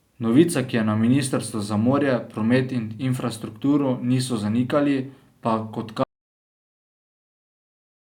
Novica, ki je na ministrstvu za morje, promet in infrastrukturo niso zanikali, pa, kot